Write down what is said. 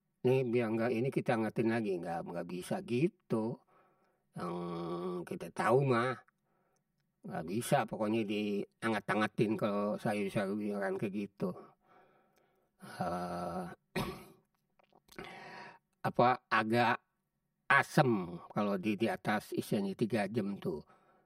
Ini bilang nggak ini kite angetin lagi, nggak nggak bisa gitu, yang kite tahu mah, nggak bisa pokoknye dianget- angetin kalau sayur- sayuran kayak gitu. apa agak asem kalau die di atas istilahnye tiga jem tuh,